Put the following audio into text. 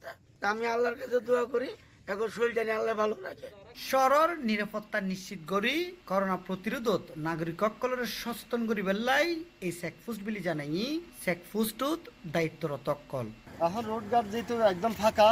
আমি আল্লাহর কাছে দোয়া করি এখন জানি নিয়ে ভালো রাখে সরর নিরাপত্তা নিশ্চিত করি করোনা প্রতিরোধত নাগরিক সকলের সচেতন করি বেল্লাই এই চেকপোস্ট বলে জানাই চেকপোস্টত দায়িত্বরত কল এখন রোড গার্ড যেহেতু একদম ফাঁকা